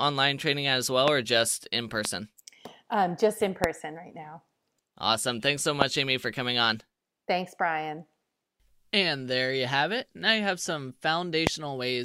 online training as well or just in person? Um, just in person right now. Awesome. Thanks so much, Amy, for coming on. Thanks, Brian. And there you have it. Now you have some foundational ways